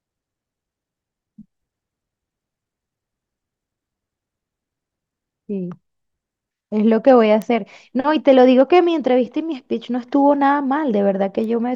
sí. Es lo que voy a hacer. No, y te lo digo que mi entrevista y mi speech no estuvo nada mal. De verdad que yo me